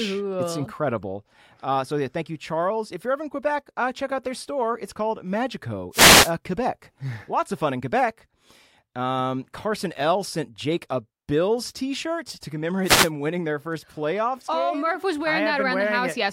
Cool. It's incredible. Uh, so yeah, thank you, Charles. If you're ever in Quebec, uh, check out their store. It's called Magico in uh, Quebec. Lots of fun in Quebec. Um, Carson L sent Jake a Bills T-shirt to commemorate them winning their first playoffs. Oh, game. Oh, Murph was wearing that around the house it.